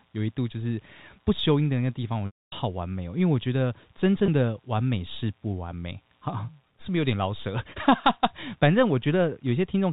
有一度就是不修音的那个地方，我好完美哦，因为我觉得真正的完美是不完美。好，是不是有点老舍？反正我觉得有些听众